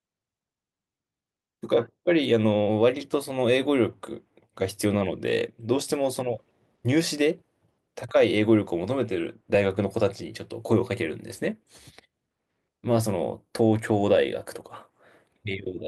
とか、やっぱり、あの、割とその英語力が必要なので、どうしてもその入試で高い英語力を求めてる大学の子たちにちょっと声をかけるんですね。まあ、その、東京大学とか、慶応